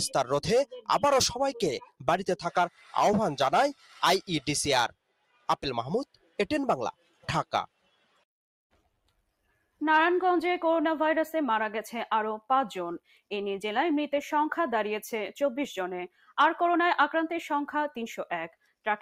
বিস্তার রোধে আবারও সবাইকে বাড়িতে থাকার আহ্বান জানায় আইইডিসিআর আপেল মাহমুদ এটেন বাংলা ঢাকা নারায়ণগঞ্জে করোনা ভাইরাসে মারা গেছে আরও পাঁচজন এ নিয়ে জেলায় মৃতের সংখ্যা দাঁড়িয়েছে চব্বিশ জনে আর করোনায় আক্রান্তের সংখ্যা তিনশো এক ট্রাকে